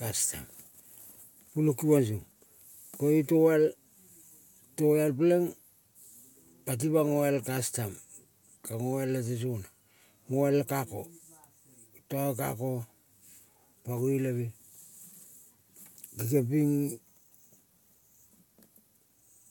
kastam bulokumang song koio toal, toial peleng pati mang mgoal kastam. Ka ngoal late sona. Ngoal la kako tange kako pangoi leme kiang ping